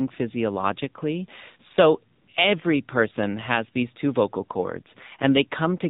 physiologically. So every person has these two vocal cords and they come